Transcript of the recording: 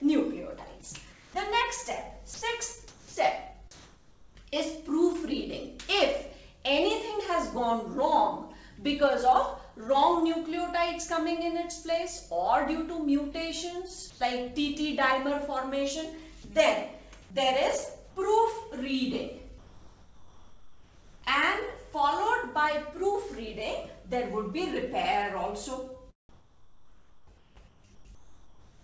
nucleotides. The next step, sixth step is proofreading. If anything has gone wrong because of wrong nucleotides coming in its place or due to mutations like TT dimer formation, then there is proof reading, And followed by proof reading there would be repair also.